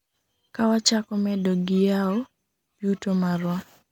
kawachako medo gi yawo yuto marwa